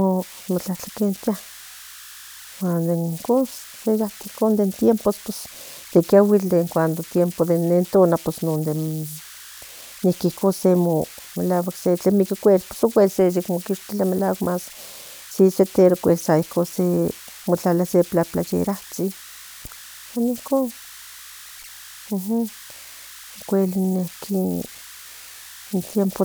tlacatenquia icon in tiempos de nentona non tiempos niqui icon tlemiqui ocuel quishtoca se playeraquintia ocuel